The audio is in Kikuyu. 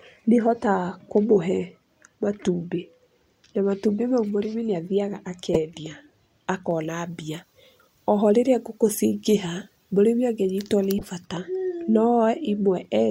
nĩihotaga kũmũhe matumbĩ, na matũmbĩ mau mũrĩmi nĩathiaga akendia akona mbia. Oho rĩrĩa ngũkũ ciaingĩha mũrĩmi angĩnyitwo nĩ bata, no oe imwe